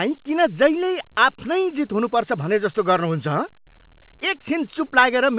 किन जहिल्यै आफ्नै जित हुनुपर्छ भनेजस्तो गर्नुहुन्छ, हँ? एक छिन चुप लागेर